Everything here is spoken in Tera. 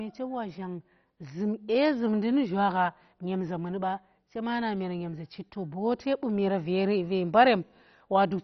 chem wa zhang zum dye zumndi nu zhwa gha nyem zamun ba, cema na meera nyem za chit to bote bu meera ve mba rem wa duk